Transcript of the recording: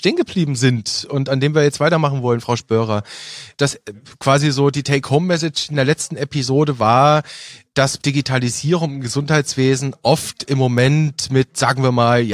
stehen geblieben sind und an dem wir jetzt weitermachen wollen, Frau Spörer. Das äh, quasi so die Take-Home-Message in der letzten Episode war, dass Digitalisierung im Gesundheitswesen oft im Moment mit, sagen wir mal,